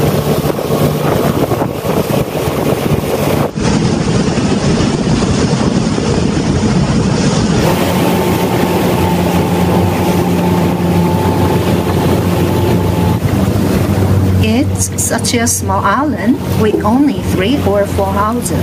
such a small island with only three or four houses.